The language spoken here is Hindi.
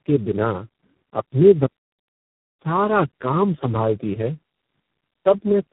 के बिना अपने दम सारा काम संभालती है तब मैं